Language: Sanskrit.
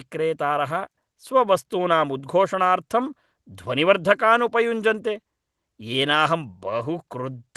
विक्रेतारः स्ववस्तूनाम् उद्घोषणार्थं ध्वनिवर्धकान् उपयुञ्जन्ते, येनाहं बहु क्रुद्धः